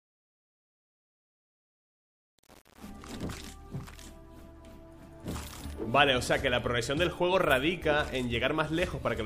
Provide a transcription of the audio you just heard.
Vale, o sea que la progresión del juego radica en llegar más lejos para que